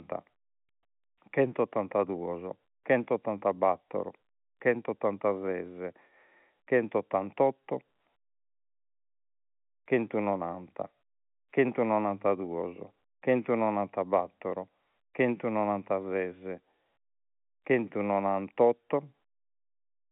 chentottantaduos chentottantabattor chentottantases chentottantotto chentunonanta chentunonantaduos chentunonantabattor chentunonantases chentunonantotto